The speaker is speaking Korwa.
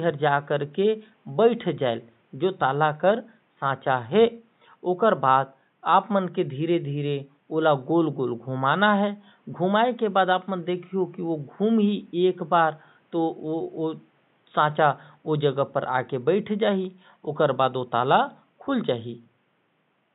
हर सांचा में बैठ जायल और गोल गोल घूमना है। फिर ओकर बाद ताला हर खुल जायल।